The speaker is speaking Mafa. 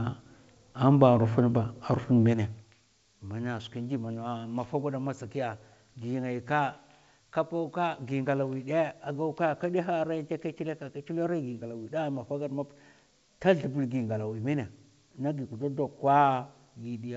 amba ruf nba a ruf nmènè mana skwin ndi mana mafa gwada a matsakiya gi ngay ka, ka pau kɓ? Gi ngalawi dè a gau kè, ka ndèhè ran ta ka tlè ka, ka tlè ra gi ngalawi da a mafa ghad mab, ta zlab gi ngalawi mèn na klokokur, gi diya